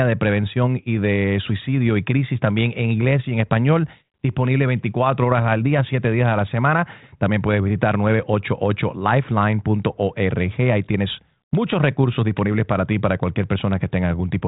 de prevención y de suicidio y crisis también en inglés y en español disponible 24 horas al día, 7 días a la semana. También puedes visitar 988lifeline.org. Ahí tienes muchos recursos disponibles para ti, para cualquier persona que tenga algún tipo